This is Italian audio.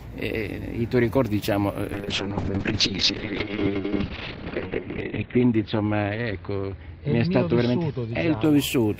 e I tuoi ricordi diciamo, eh, sono ben precisi e, e, e quindi insomma ecco, è mi è stato vissuto, veramente... Diciamo. È il tuo diciamo. vissuto,